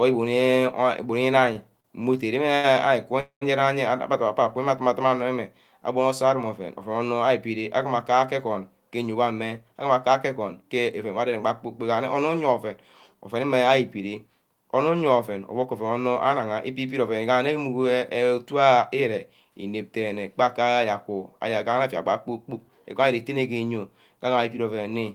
or igbone anor, eborm governor both, meh uderemeh wor ayene- ayea abbe debor affe ake ku du is that manner, abuno must abbe abineh agama kake eyoni ke iuoi ameh ameh efia meh ka-keh agoni ke ouen wor ari remeh kpor-kpork igaha nne onor uyewor ouen, ouen imeh ari good, ouen nmeh air kud dem pastor ire-nig ket ayo sani onor uye wor ouen obuck ke ouen onor agaha, ke ibid ouen igaha otu ere ifu inep dene akpa gara aje aku ayea gama euia bak kpor-kpork, igohore isemeh ke esusuonr, desr why nsornor ouen.